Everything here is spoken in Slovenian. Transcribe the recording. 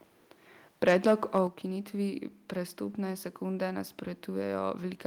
Predlogu o ukinitvi prestopne sekunde nasprotujejo Velika